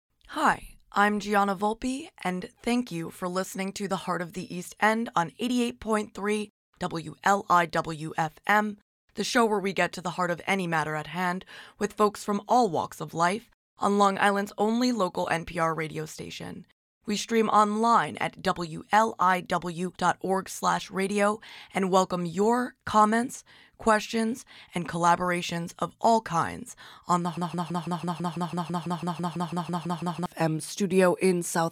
Hi, I'm Gianna Volpe, and thank you for listening to the Heart of the East End on 88.3 WLIWFM, the show where we get to the heart of any matter at hand with folks from all walks of life on Long Island's only local NPR radio station. We stream online at wliw.org/radio and welcome your comments, questions, and collaborations of all kinds on the heart studio in